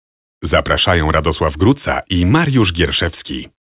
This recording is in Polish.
Zapraszają Radosław Gruca i Mariusz Gierszewski.